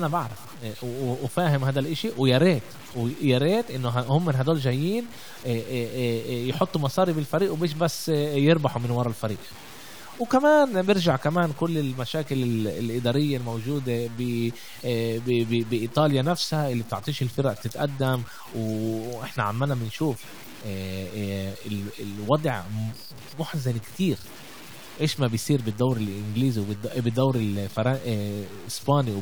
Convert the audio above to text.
بعرف وفاهم هذا الاشي ويا ريت ويا ريت انه هم من هدول جايين يحطوا مصاري بالفريق ومش بس يربحوا من ورا الفريق وكمان برجع كمان كل المشاكل الاداريه الموجوده ب بايطاليا نفسها اللي بتعطيش الفرق تتقدم واحنا عمالنا بنشوف الوضع محزن كتير ايش ما بيصير بالدوري الانجليزي آه، وبالدوري الفرن... الاسباني آه،